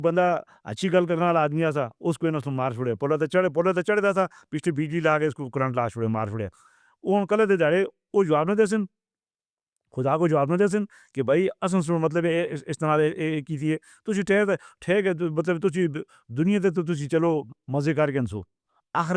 بندہ اچھی گلاں کرن والا آدمی سیا۔ ایسکو مار دتا۔ پہلے تو چڑھے دے چڑھ جاندا، پِچھوں بجلی لگ کے لاگے مار دتا۔ انہوں نے تو زیادہ جواب دے۔ ہُدا کو جواب ملے کہ بھئی مطلب یہ کسے دوست دی دنیا سے تو چلو۔ مزے کر کے۔